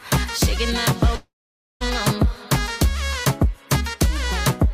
Shaking that bum